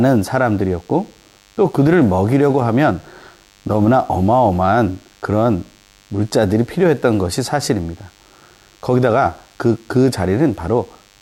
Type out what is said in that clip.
사람들이었고 또 그들을 먹이려고 하면 너무나 어마어마한 그런 물자들이 필요했던 것이 사실입니다. 거기다가 그, 그 자리는 바로